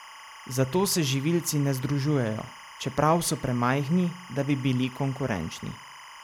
Zato se živilci ne združujejo, čeprav so premajhni, da bi bili konkurenčni.